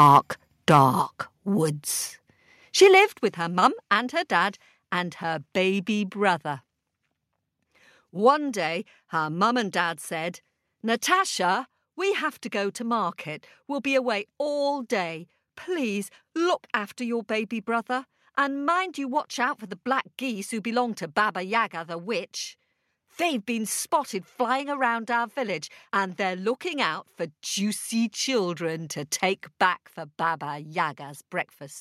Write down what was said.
dark, dark woods. She lived with her mum and her dad and her baby brother. One day, her mum and dad said, Natasha, we have to go to market. We'll be away all day. Please look after your baby brother. And mind you watch out for the black geese who belong to Baba Yaga the witch. They've been spotted flying around our village and they're looking out for juicy children to take back for Baba Yaga's breakfast.